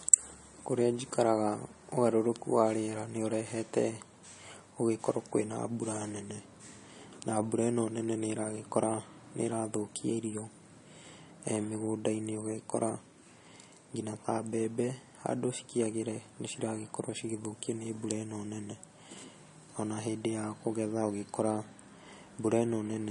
Kũrĩa njikaraga, ũgarũrũku wa rĩera nĩ ũrehete gũgĩkorwo kwĩna mbura nene, na mbura ĩno nene nĩ ĩragĩkora nĩ ĩrathũkia irio, mĩgũnda-inĩ, ũgagĩkora ngina ta mbembe handũ cikĩagĩre, nĩ cirakorwo cigĩthũkio nĩ mbura ĩno nene. Ona hĩndĩ ya kũgetha ũgakora mbura ĩno nene